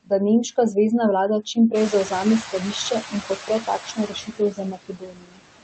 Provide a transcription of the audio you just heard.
da nemška zvezna vlada čim prej zavzame stališče in podpre takšno rešitev za Makedonijo.